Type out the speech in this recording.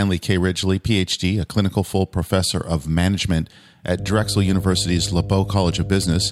K. Ridgley, PhD, a clinical full professor of management at Drexel University's LeBow College of Business